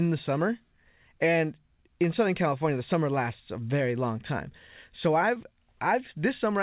in the summer and in Southern California the summer lasts a very long time. So I've I've this summer